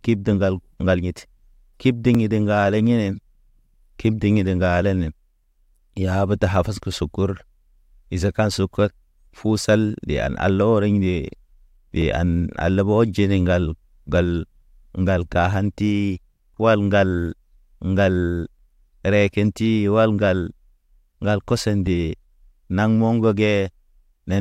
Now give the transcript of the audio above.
kibde ŋgal, ŋgal yet. Kibde yinde ŋgale yinen kibde ŋgalenen, yaba dabas ke sukur. Izakan sokot fu sal ɗe al lɔriŋ ndee, nde an ala bo jeni ŋgal gal, ŋgal kahanti. Wal ŋgal, ŋgal. Rɛkɛnti wal ŋgal, ŋgal kɔsɔn nde naŋ mɔgɔge nen